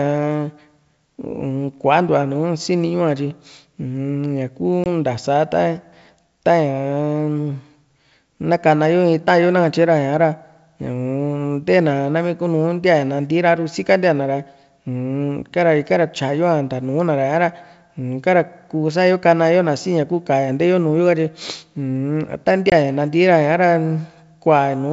kuantua nu sini ñua tyi u-m ñaku ntasa ta ta ñaa na kana yo in taa´yo na katye ra sa´ra um ntee na nami kuunu ntíaa nanti ra a´ru sika ntíaa na ra uu-n ika ra ika ra tya´yo a nta nùù na ha´ra ikara kuu sa´a yo kana yo na sí ñaku ka´a ña ntee yoo nùù yo riu-m ta ntia natii ra ha´ra kuaa nu